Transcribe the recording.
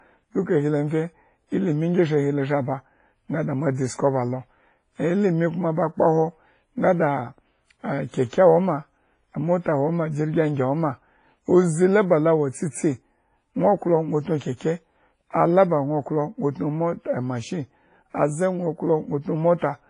duka ahi lo mvge ilimi ngi shri hilo ashri aba nga mo discover alo, alilmi kuma ba kpahwo nga ada keke woma, amota woma jirgi angye a woma, uzi la ba lo wo tsitsi, nwo klonwo tno keke ala aba nwo klo nwo tnu amota machine, aze nwo klo tnu mota,